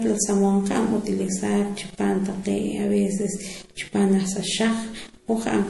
sa moora nqa'an utilizar chi paam aveces chi paam janaj sa xaj o ja'ar